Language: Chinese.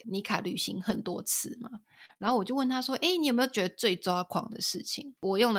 妮卡旅行很多次嘛，然后我就问他说，哎，你有没有觉得最抓狂的事情？我用